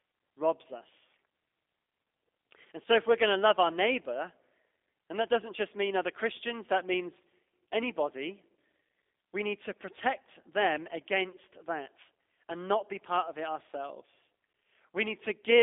robs us. And so, if we're going to love our neighbor, and that doesn't just mean other Christians, that means anybody, we need to protect them against that and not be part of it ourselves. We need to give